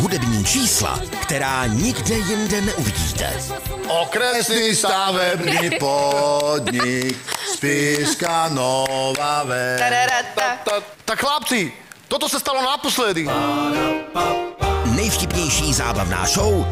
hudební čísla, která nikde jinde neuvidíte. Okresný stavební podnik. Spiska Nová Ves. Tak chlapci, toto se stalo naposledy. Nejvtipnější zábavná show